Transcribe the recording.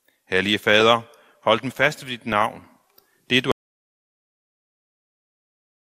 Herlige Fader, hold dem fast ved dit navn, det du